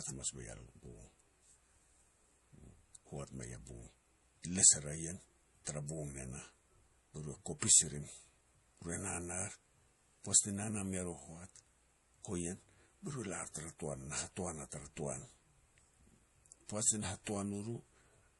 hamas mei a bong. Hoat mei a bong, les er a ien tara bong ne nah, be ru e kopis i rim be ru e nanar. Poaj ti nana mea ru a hoat, hoien, be ru e lar tara toan, na hatoan a tara toan. Poaj ti na hatoan u ru,